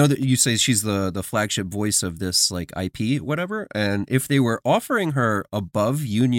that you say she's the the flagship voice of this like IP whatever and if they were offering her above union